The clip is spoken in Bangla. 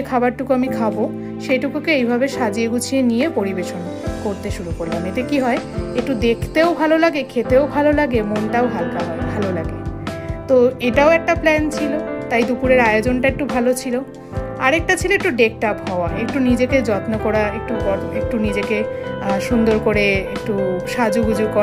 খাবারটুকু আমি খাবো সেইটুকুকে এইভাবে সাজিয়ে গুছিয়ে নিয়ে পরিবেশন করতে শুরু করলাম এতে কি হয় একটু দেখতেও ভালো লাগে খেতেও ভালো লাগে মনটাও হালকা হয় ভালো লাগে তো এটাও একটা প্ল্যান ছিল তাই দুপুরের আয়োজনটা একটু ভালো ছিল আরেকটা ছিল একটু ডেকটাপ হওয়া একটু নিজেকে যত্ন করা একটু একটু নিজেকে সুন্দর করে একটু সাজুগুজু